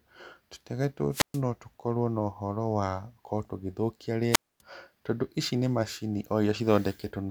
Tũtege tũtũ no tũkorwo na ũhoro wa gũkorwo tũgĩthũkia riera, tondũ ici nĩ macini o iria cithondeketwo na